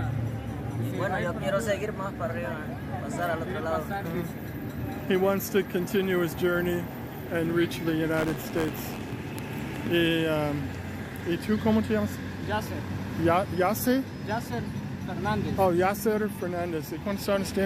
Si bueno, yo quiero Honduras. seguir más para arriba, pasar al otro lado. He wants to continue his journey and reach the United States. Y, um, ¿Y tú cómo te llamas? Yasser. Ya Yasser? Yasser Fernández. Oh, Yasser Fernández. ¿Y cuántos años tiene